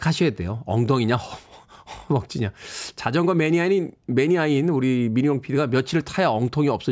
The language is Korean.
돼요. 엉덩이냐 허벅지냐. 자전거 매니아인 매니아인 우리 민용 PD가 며칠을 타야 엉통이